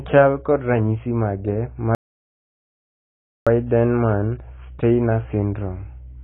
chal kod ranyisi mage mar Wiedemann Steiner syndrome?